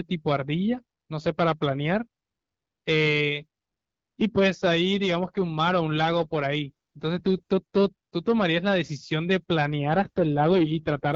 tipo ardilla, no sé, para planear. eh, y pues ahí, digamos que un mar o un lago por ahí. Entonces tú, tú, tú, tú tomarías la decisión de planear hasta el lago y, y tratar